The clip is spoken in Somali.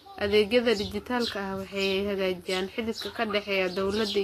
Adeegyada dijitaalka ah waxay hagaajiyaan xidhiidhka ka dhexeeya dawladda